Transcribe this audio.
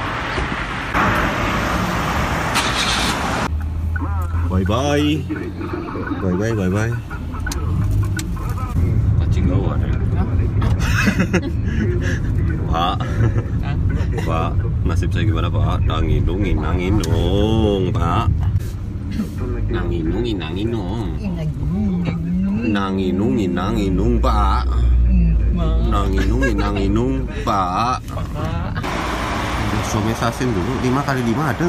Bye bye. Bye bye bye bye. Pak pak nasib saya gimana pak Nanginung, nanginung, pak Nanginung, nanginung. Nanginung, nanginung, pak Nanginung, nanginung, pak Some sasin dulu 5 kali 5 ada